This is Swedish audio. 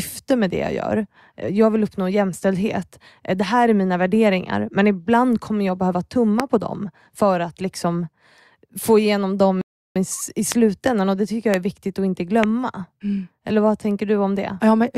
syfte med det jag gör? Eh, jag vill uppnå jämställdhet. Eh, det här är mina värderingar, men ibland kommer jag behöva tumma på dem för att liksom få igenom dem i, i slutändan och det tycker jag är viktigt att inte glömma. Mm. Eller vad tänker du om det? Ja, men